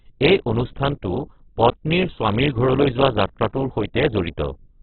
এই অনুষ্ঠানটো পত্নীৰ স্বামীৰ ঘৰলৈ যোৱা যাত্ৰাটোৰ সৈতে জড়িত।